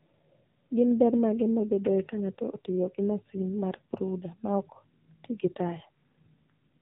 Gin ber mage mabedoe ka ng'ato otiyo gi masin mar brooder maok ti gi taya?